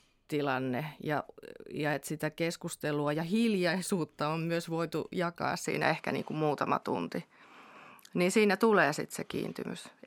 tilanne ja, ja että sitä keskustelua ja hiljaisuutta on myös voitu jakaa siinä ehkä niin kuin muutama tunti. Niin siinä tulee sitten se kiintymys.